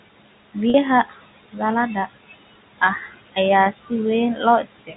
Biyaha dhalada ah ayaa si weyn loo